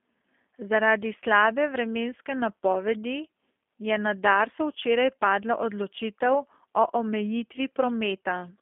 Zaradi slabe vremenske napovedi, je na Darsu včeraj padla odločitev o omejitvi prometa.